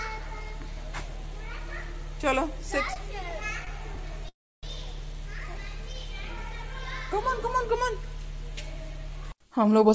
come on come on come on हम लोग बस